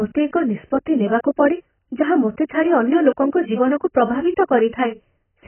ମୋତେ ଏକ ନିଷ୍ପତ୍ତି ନେବାକୁ ପଡ଼େ, ଯାହା ମୋତେ ଛାଡ଼ି ଅନ୍ୟ ଲୋକଙ୍କ ଜୀବନକୁ ପ୍ରଭାବିତ କରିଥାଏ,